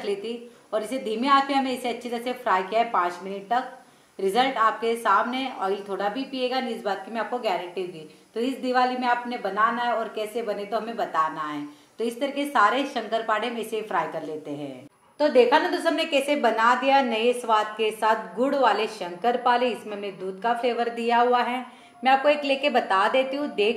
ली थी और इसे धीमी आके हमें इसे अच्छी तरह से फ्राई किया है पाँच मिनट तक रिजल्ट आपके सामने ऑयल थोड़ा भी पिएगा नहीं इस बात की मैं आपको गारंटी दी तो इस दिवाली में आपने बनाना है और कैसे बने तो हमें बताना है तो इस तरह के सारे शंकर पाड़े में इसे फ्राई कर लेते हैं तो देखा ना दोस्तों हमने कैसे बना दिया नए स्वाद के साथ गुड़ वाले शंकर पाले इसमें हमने दूध का फ्लेवर दिया हुआ है मैं आपको एक लेके बता देती हूँ देख